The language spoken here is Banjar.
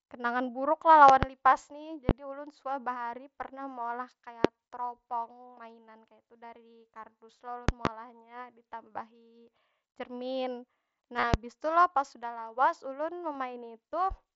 kenangan buruk lah lawan lipas nih. Jadi ulun suah bahari kaya maolah kaya teropong mainan kaytu dari kardus lo, ulun maolahnya. Ditambahi cermin, nah habis tu lo pas sudah lawas ulun memaini ituh,